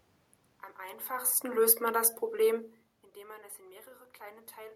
Am einfachsten löst man das Problem, indem man es in mehrere kleine